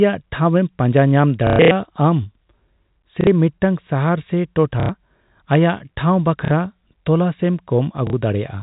ᱨᱮᱭᱟᱜ ᱴᱷᱟᱣ ᱮᱢ ᱯᱟᱡᱟᱸ ᱧᱟᱢ ᱫᱟᱲᱮᱭᱟᱜ ᱟᱢ ᱥᱮ ᱢᱤᱫᱴᱟᱝ ᱥᱟᱦᱟᱨ ᱥᱮ ᱴᱚᱴᱷᱟ ᱟᱭᱟᱜ ᱴᱷᱟᱣ ᱵᱟᱠᱷᱨᱟ ᱛᱚᱞᱟᱥ ᱮᱢ ᱠᱚᱢ ᱟᱜᱩ ᱫᱟᱲᱮᱭᱟᱜᱼᱟ